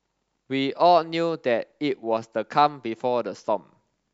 we all knew that it was the calm before the storm